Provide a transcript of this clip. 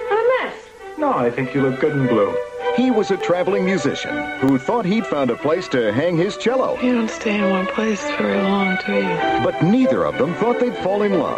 A mess. No, I think you look good in blue. He was a traveling musician who thought he'd found a place to hang his cello. You don't stay in one place very long, do you? But neither of them thought they'd fall in love